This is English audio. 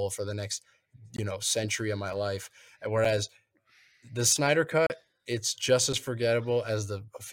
for the next, you know, century of my life. Whereas the Snyder cut it's just as forgettable as the